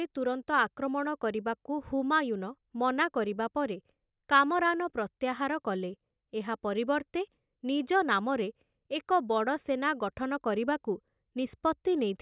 ତୁରନ୍ତ ଆକ୍ରମଣ କରିବାକୁ ହୁମାୟୁନ ମନା କରିବା ପରେ କାମରାନ ପ୍ରତ୍ୟାହାର କଲେ, ଏହା ପରିବର୍ତ୍ତେ ନିଜ ନାମରେ ଏକ ବଡ଼ ସେନା ଗଠନ କରିବାକୁ ନିଷ୍ପତ୍ତି ନେଇଥିଲେ